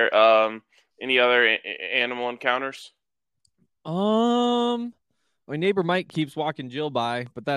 Um, any other a- animal encounters? Um, my neighbor Mike keeps walking Jill by, but that